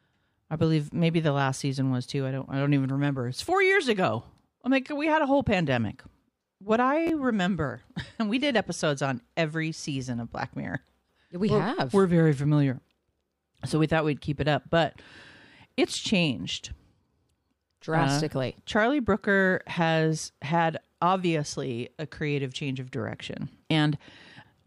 I believe maybe the last season was too. I don't I don't even remember. It's 4 years ago. I mean, we had a whole pandemic. What I remember, and we did episodes on every season of Black Mirror. We we're, have. We're very familiar. So we thought we'd keep it up, but it's changed drastically. Uh, Charlie Brooker has had obviously a creative change of direction. And